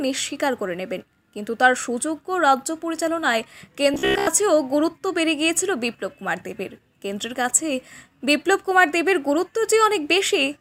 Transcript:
তিনি স্বীকার করে নেবেন কিন্তু তার সুযোগ্য রাজ্য পরিচালনায় কেন্দ্রের কাছেও গুরুত্ব বেড়ে গিয়েছিল বিপ্লব কুমার দেবের কেন্দ্রের কাছে বিপ্লব কুমার দেবের গুরুত্ব যে অনেক বেশি